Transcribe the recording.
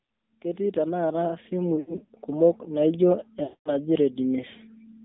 ketii tenakata simuin kumo naijo naji redmi